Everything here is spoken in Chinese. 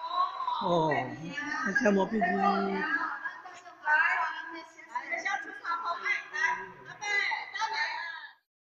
哦，那羡慕必须。